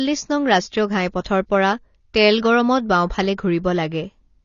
নং ৰাষ্ট্ৰীয় ঘাইপথৰ পৰা তেলগৰমত বাওঁফালে ঘূৰিব লাগে